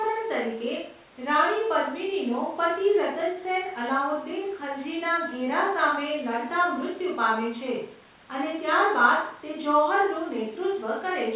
તરીકે, રાણી પદ્મિનીનો પતિ રતન સેન અલાઉદ્દીન ખલજીના ઘેરા સામે લડતા મૃત્યુ પામે છે, અને ત્યાર બાદ તે જૌહરનું નેતૃત્વ કરે